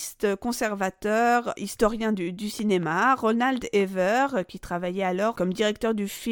conservateur, historien du, du, cinéma, Ronald Ever, qui travaillait alors comme directeur du